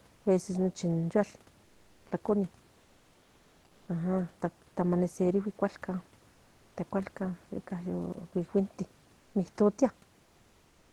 nochi in yuatl tlanuayl amaneceriguis asta cualcan